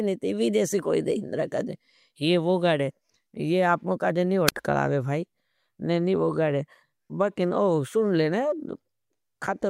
नहीं थे, विदेशी कोई दे, हिंदराचाब कहा थे, ये वो गाड़े, ये आपनों कहा थे, नहीं उठकलावे भाई, नहीं वो गाड़े। सुन ले नहीं, खतर